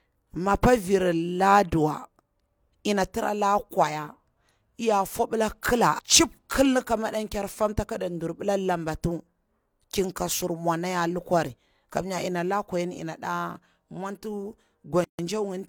mapa virir laduwa ina tira la kwaya, ya fwabila kila chip, kilni ka maɗanker femta kada durbila lambatu ki kaa sur mwa na ya lukwari, kamnya yana la kwaya ni yana ɗa mwanti gonjo, ngini